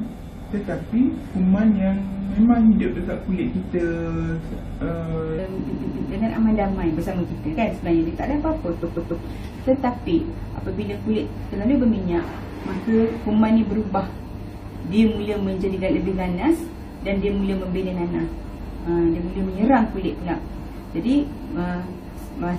tetapi hidup dekat kulit kita uh, dengan aman damai bersama kita kan sebenarnya dia tak ada apa-apa tetapi apabila kulit terlalu berminyak maka kuman ni berubah dia mula menjadi lebih ganas dan dia mula membina nanah uh, dia mula menyerang kulit pula jadi uh,